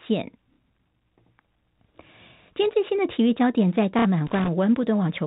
件。今天最新的体育焦点在大满贯温布顿网球